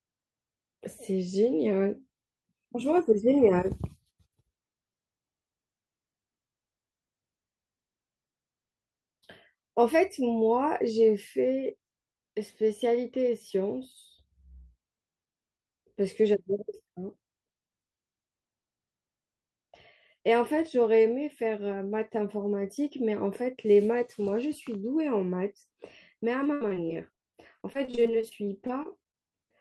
c'est génial. Franchement, c'est génial. En fait, moi, j'ai fait spécialité sciences parce que j'adore ça. Et en fait, j'aurais aimé faire euh, maths informatique, mais en fait, les maths, moi, je suis douée en maths. mais à ma manière. En fait, je ne suis pas